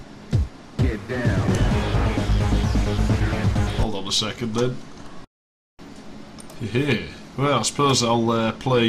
second then. Yeah. Well, I suppose I'll uh, play